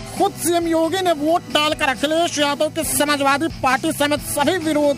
खुद सीएम योगी ने वोट डालकर अखिलेश यादव की समाजवादी पार्टी समेत सभी विरोधियों